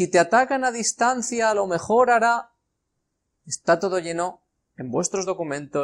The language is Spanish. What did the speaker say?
te atacan a distancia, a lo mejor hará... Está todo lleno en vuestros documentos,